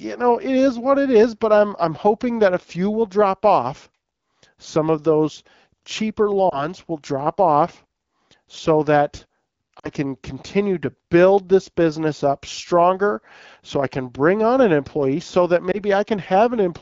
you know, it is what it is, but I'm, I'm hoping that a few will drop off. Some of those cheaper lawns will drop off so that I can continue to build this business up stronger so I can bring on an employee so that maybe I can have an